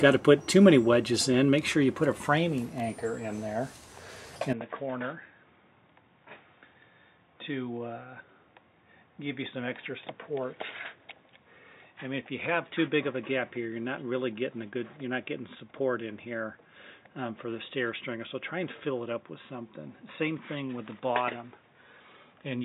got to put too many wedges in, make sure you put a framing anchor in there in the corner to uh, give you some extra support. I mean, if you have too big of a gap here, you're not really getting a good, you're not getting support in here um, for the stair stringer. So try and fill it up with something. Same thing with the bottom. And